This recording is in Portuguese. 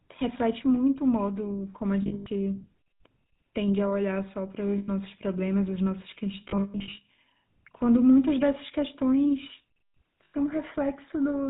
reflete muito o modo como a gente tende a olhar só para os nossos problemas, as nossas questões, quando muitas dessas questões são reflexo do-